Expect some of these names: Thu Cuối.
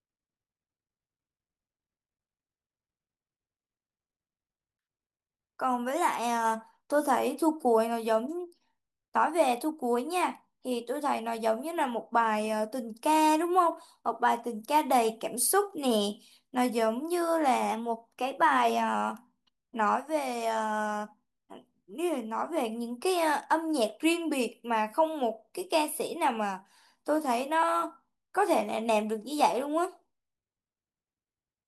Còn với lại à, tôi thấy thu cuối nó giống nói về thu cuối nha thì tôi thấy nó giống như là một bài à, tình ca đúng không? Một bài tình ca đầy cảm xúc nè. Nó giống như là một cái bài à, nói về à, như là nói về những cái à, âm nhạc riêng biệt mà không một cái ca sĩ nào mà tôi thấy nó có thể là làm được như vậy luôn á.